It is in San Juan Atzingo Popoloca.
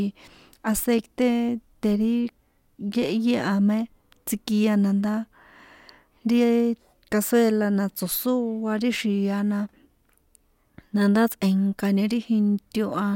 aceite de ri yéhyé a mé tsikia na ndá ri cazuela na tso̱sóa ri xia na na ndá tsꞌe̱nkani ri jinto a